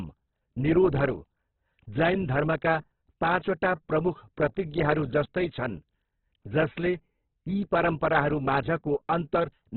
निरोधहरू, जैन धर्मका पाँचवटा प्रमुख प्रतिज्ञाहरू जस्तै छन्, जसले यी परम्पराहरूमाझको अन्तर